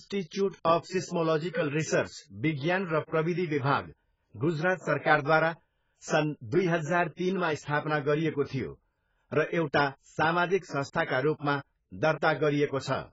Institute of seismological research, विज्ञान र प्रविधि विभाग, गुजरात सरकारद्वारा सन् दिई हजार तिनमा स्थापना गरिएको थियो र एउटा सामाजिक संस्थाका रूपमा दर्ता गरिएको छ।